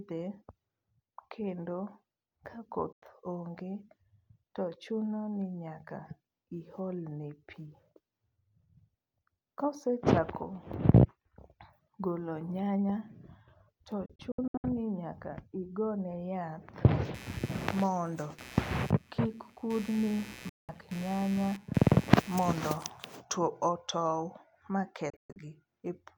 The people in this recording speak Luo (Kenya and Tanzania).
kendo ka koth onge to chuno ni nyaka iolne pii. Kosechako golo nyanya to chuno ni nyaka igone yath mondo kik kudni mak nyanya mondo otow ma kethgi e